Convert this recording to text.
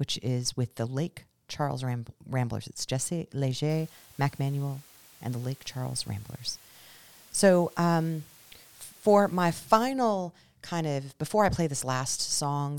which is with the Lake Charles Ramblers. It's Jesse Lége, Mac Manuel, and the Lake Charles Ramblers. So um, for my final kind of before I play this last song